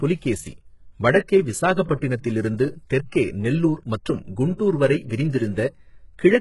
புலிகேசி வடக்கே விசாகப்பட்டினத்திலிருந்து தெற்கே நெல்லூர் மற்றும் குண்டூர் வரை விரிந்திருந்த கிழக்கு